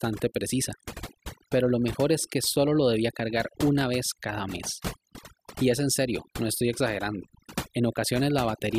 bastante precisa pero lo mejor es que solo lo debía cargar una vez cada mes. Y es en serio, no estoy exagerando. En ocasiones la batería